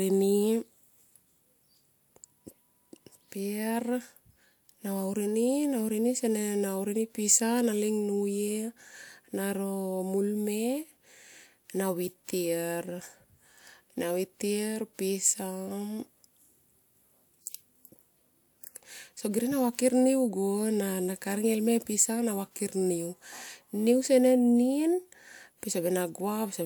ni per navaurini senen na vaurirni pisa sona ling nuye naro mulme na vitir na vitir pisa so gerena vakir niu go na karing e lme pisa na vakir niu, niu senen in pe sobena gua pe sobe